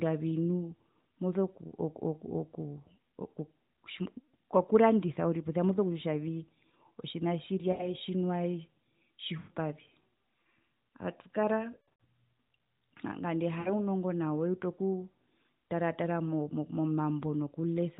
nu moso ku oku oku oku kakurandisa uriri moso kutjiwa kutjavii otjina tjiriaye tjinwaye tjihupavi, atukara nganda ehara ounongo nawa eutu oku tara tara momambo nokulesa